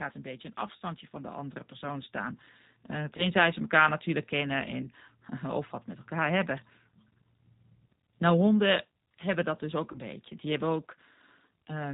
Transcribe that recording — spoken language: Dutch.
gaat een beetje een afstandje van de andere persoon staan. Uh, tenzij ze elkaar natuurlijk kennen en eh, of wat met elkaar hebben. Nou, honden hebben dat dus ook beetje. Die hebben ook ehm,